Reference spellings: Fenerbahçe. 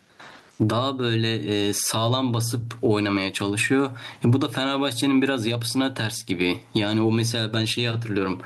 daha böyle e, sağlam basıp oynamaya çalışıyor. E, bu da Fenerbahçe'nin biraz yapısına ters gibi. Yani o mesela ben şeyi hatırlıyorum.